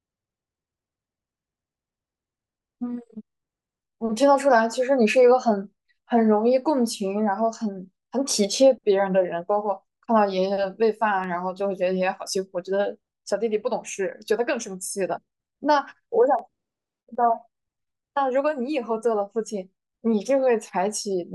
嗯。我听得出来，其实你是一个很很容易共情，然后很很体贴别人的人。包括看到爷爷喂饭，然后就会觉得爷爷好辛苦，觉得小弟弟不懂事，觉得更生气的。那我想知道，那如果你以后做了父亲，你是会采取